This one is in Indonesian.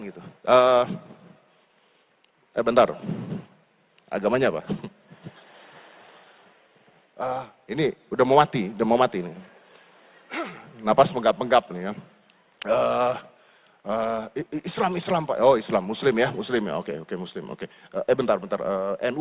gitu. Uh, eh bentar, agamanya apa? Uh, ini udah mau mati, udah mau mati nih. Napas menggap-menggap nih ya. Eh, eh, Islam Islam Pak. Oh, Islam, muslim ya, muslim ya. Oke, okay, oke, okay, muslim. Oke. Okay. Uh, eh, eh bentar, bentar. Uh, NU